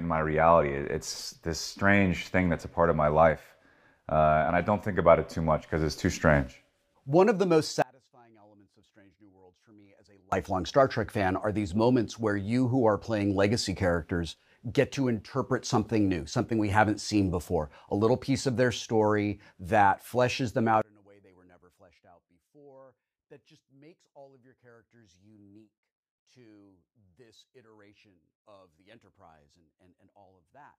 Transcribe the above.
in my reality. It's this strange thing that's a part of my life. Uh, and I don't think about it too much because it's too strange. One of the most lifelong Star Trek fan are these moments where you who are playing legacy characters get to interpret something new, something we haven't seen before, a little piece of their story that fleshes them out in a way they were never fleshed out before, that just makes all of your characters unique to this iteration of the enterprise and, and, and all of that.